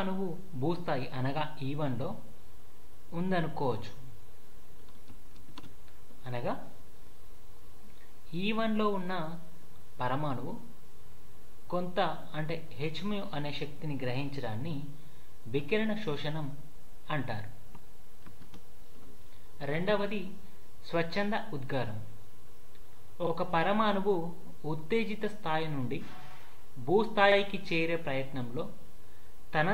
భూస్థాయి అనగా ఈవన్లో ఉందనుకోవచ్చు అనగా ఈవన్లో ఉన్న పరమాణువు కొంత అంటే హెచ్మ్యూ అనే శక్తిని గ్రహించడాన్ని వికిరణ శోషణం అంటారు రెండవది స్వచ్ఛంద ఉద్గారం ఒక పరమాణువు ఉత్తేజిత స్థాయి నుండి భూస్థాయికి చేరే ప్రయత్నంలో తనంత